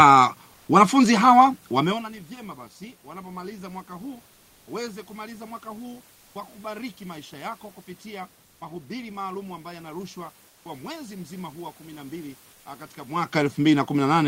Aa, ah, wanafunzi hawa wameona ni vyema basi wanapomaliza mwaka huu waweze kumaliza mwaka huu kwa kubariki maisha yako kupitia mahubiri maalumu ambayo yanarushwa kwa mwezi mzima huu wa kumi na mbili ah, katika mwaka elfu mbili na kumi na nane